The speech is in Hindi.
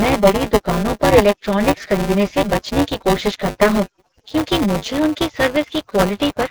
मैं बड़ी दुकानों पर इलेक्ट्रॉनिक्स खरीदने से बचने की कोशिश करता हूँ क्योंकि मुझे उनकी सर्विस की क्वॉलिटी पर